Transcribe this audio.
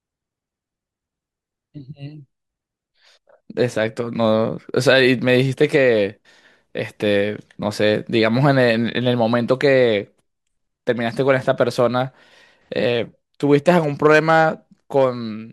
Ujú. Exacto, no, o sea, y me dijiste que, este, no sé, digamos en el, en el momento que terminaste con esta persona, Eh, ¿tuviste algún problema con,